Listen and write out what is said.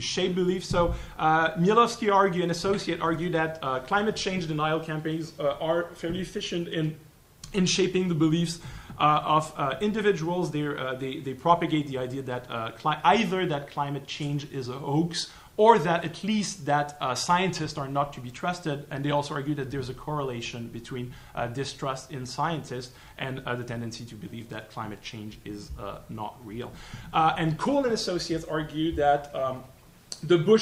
shape beliefs. So uh, Hmielowski argue and associate argue that uh, climate change denial campaigns are fairly efficient in in shaping the beliefs uh, of uh, individuals, uh, they, they, propagate the idea that either that climate change is a hoax or that at least that uh, scientists are not to be trusted. And they also argue that there's a correlation between uh, distrust in scientists and uh, the tendency to believe that climate change is not real. and Kull and Associates argue that um, the Bush